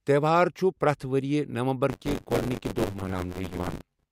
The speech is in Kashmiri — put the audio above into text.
تیوہار چھٗ پریتھ ورِیہ نومبر كہِ گوڈنٕكہِ دوہ مناونہٕ یوان ۔